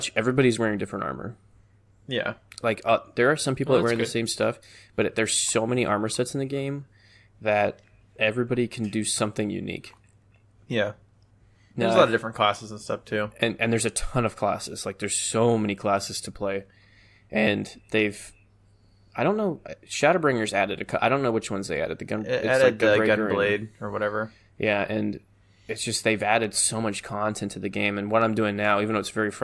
everybody's wearing different armor. Yeah. Like uh, there are some people that wearing the same stuff, but there's so many armor sets in the game that everybody can do something unique. Yeah. Now, there's a lot of different classes and stuff too. And and there's a ton of classes. Like there's so many classes to play. And they've I don't know. Uh, Shadowbringers added a. I don't know which ones they added. The gun. it's added like Gunbreaker Gunblade or whatever. Yeah, and it's just they've added so much content to the game. And what I'm doing now, even though it's very